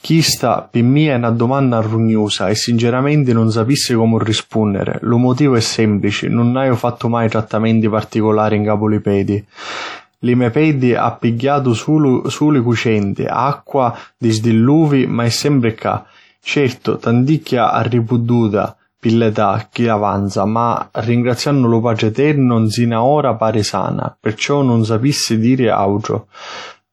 Chista, pi mia, è na dumanna rugnusa e sinceramenti nun sapissi comu rispùnniri. Lu motivu è sèmplici: nun haju fattu mai trattamenti particulari ncapu la me peddi. La me peddi ha pigghiatu suli cucenti, acqua di sdilluvi ma è sempri ca. Certu, tanticchia arripudduta pi l'età chi avanza ma, ringraziannu a lu Patri Eternu, nsina ora pari sana. Perciò nun sapissi dìri àutru,